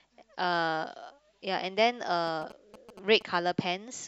uh ya and then uh red colour pants